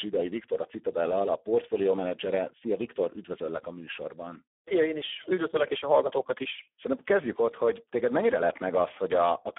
Zsidai Viktor, a Citadella alap portfólió menedzsere. Szia Viktor, üdvözöllek a műsorban. Szia, én is üdvözlök, és a hallgatókat is. Szerintem kezdjük ott, hogy téged mennyire lep meg az, hogy a, a